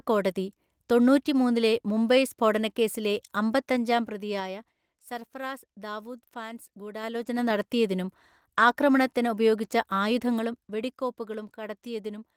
കോടതി തൊണ്ണൂറ്റിമൂന്നിലെ മുംബൈ സ്‌ഫോടനക്കേസിലെ അമ്പത്തഞ്ചാം പ്രതിയായ സർഫറാസ് ദാവൂദ് ഫാൻസ് ഗൂഢാലോചന നടത്തിയതിനും ആക്രമണത്തിന് ഉപയോഗിച്ച ആയുധങ്ങളും വെടിക്കോപ്പുകളും കടത്തിയതിനും